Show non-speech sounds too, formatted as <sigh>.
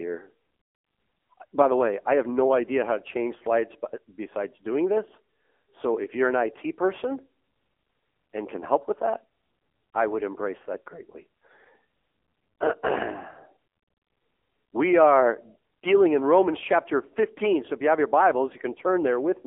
here. By the way, I have no idea how to change slides besides doing this. So if you're an IT person, and can help with that, I would embrace that greatly. <clears throat> we are dealing in Romans chapter 15. So if you have your Bibles, you can turn there with